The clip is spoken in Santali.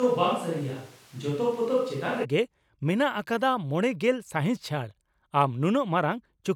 ᱫᱚ ᱵᱟᱝ ᱥᱟᱹᱨᱤᱭᱟ ! ᱡᱚᱛᱚ ᱯᱚᱛᱚᱵ ᱪᱮᱛᱟᱱ ᱨᱮᱜᱮ ᱢᱮᱱᱟᱜ ᱟᱠᱟᱫᱟ ᱢᱚᱬᱮ ᱜᱮᱞ ᱥᱟᱭᱦᱤᱸᱥ ᱪᱷᱟᱹᱲ ᱾ ᱟᱢ ᱱᱩᱱᱟᱹᱜ ᱢᱟᱨᱟᱝ